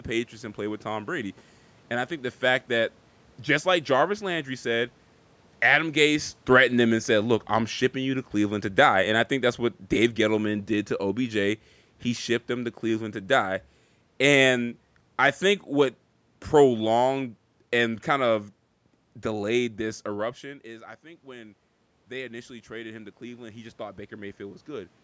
Patriots and play with Tom Brady. And I think the fact that, just like Jarvis Landry said, Adam Gase threatened him and said, Look, I'm shipping you to Cleveland to die. And I think that's what Dave Gettleman did to OBJ. He shipped them to Cleveland to die. And I think what prolonged and kind of delayed this eruption is I think when they initially traded him to Cleveland, he just thought Baker Mayfield was good.